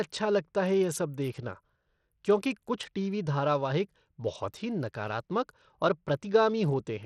अच्छा लगता है यह सब देखना क्योंकि कुछ टीवी धारावाहिक बहुत ही नकारात्मक और प्रतिगामी होते